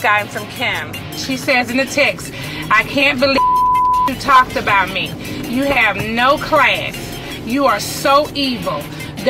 got from Kim. She says in the text, I can't believe you talked about me. You have no class. You are so evil.